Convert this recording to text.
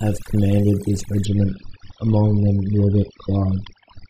have commanded this regiment, among them Robert Clive.